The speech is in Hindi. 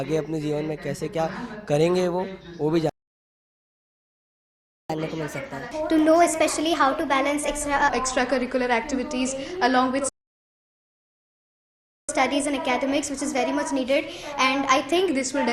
आगे अपने जीवन में कैसे क्या करेंगे वो वो भी जानने को मिल सकता है to know specially how to balance extra curricular activities along with studies and academics which is very much needed and I think this will